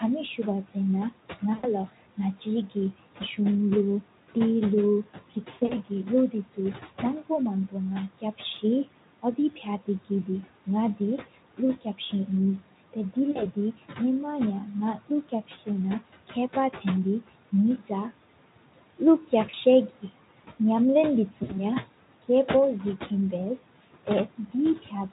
ནག་ལོ་ནག་ཆི་གུས་ལུ་ཏེ་ལུ་རིགས་སར་གི་ལུ་འདི་ཆུ། མང་པོ་མང་པོ་ནག་བཀས་པེ་ཨོ་དེ་ཕ་ཡ་ཏེ་གི། ནག་དེ་ལུགས་བཀས་པེ་ཨིན་ཏེ་ལེ་ནེ་ཏེ་པེ་ཉན་མི། མ་ཡ་ནག་ལུ་བཀར་ས་ན་ཁ་ཕ་ཐེན་དི་གི། ཏེ་ནས་ཆ་ལུ་བཀར་ས་གི་ཉམ་ལེམ་ཡ་ཀ་ཕོ། དབྱེ་བ་ད་ཏ་གི་ནག་ལུ་བཀར་ས་ཨིན།